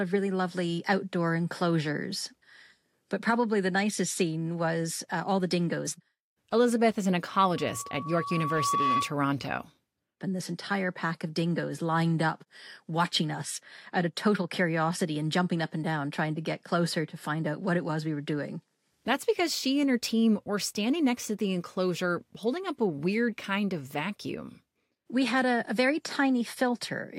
of really lovely outdoor enclosures, but probably the nicest scene was uh, all the dingoes. Elizabeth is an ecologist at York University in Toronto and this entire pack of dingoes lined up, watching us out of total curiosity and jumping up and down, trying to get closer to find out what it was we were doing. That's because she and her team were standing next to the enclosure, holding up a weird kind of vacuum. We had a, a very tiny filter.